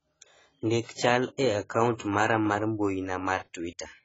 ndik chal e akaunt mara mar mbuina mar twita